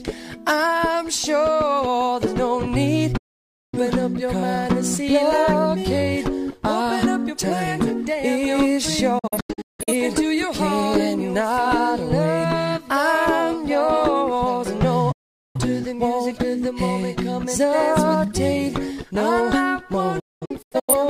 I'm sure there's no need open up your mind and see like me. Open up your time today. It's short. Look it into your heart cannot and wait. I'm yours. No, to the music won't the moment come and dance with me. No more, no